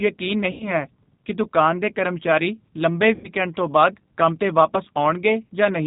ਯਕੀਨ ਨਹੀਂ ਹੈ ਕਿ ਦੁਕਾਨ ਦੇ ਕਰਮਚਾਰੀ ਲੰਬੇ ਵੀਕਐਂਡ ਤੋਂ ਬਾਅਦ ਕੰਮ 'ਤੇ ਵਾਪਸ ਆਉਣਗੇ ਜਾਂ ਨਹੀਂ।